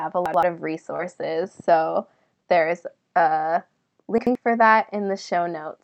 have a lot of resources. So there's a link for that in the show notes.